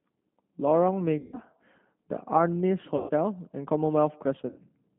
Lorong Mega The Ardennes Hotel and Commonwealth Crescent